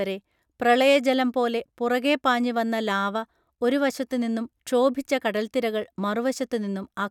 പ്രളയജലം പോലെ പുറകെ പാഞ്ഞുവന്ന ലാവ ഒരു വശത്തു നിന്നും ക്ഷോഭിച്ച കടൽത്തിരകൾ മറുവശത്തു നിന്നും